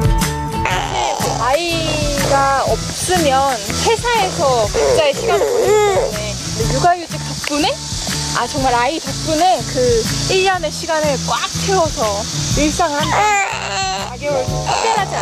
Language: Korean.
없으면 회사에서 각자의 시간을 보내기 음. 때문에 그 육아휴직 덕분에 아 정말 아이 덕분에 그 1년의 시간을 꽉 채워서 일상을 함께 4개월 아. 아, 특별하지